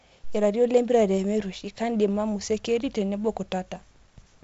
Iratiot lempira temerrueshi; Kandima, Musekeri tenebo Kutata